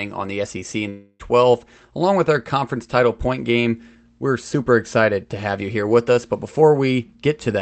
on the SEC and 12, along with our conference title point game. We're super excited to have you here with us. But before we get to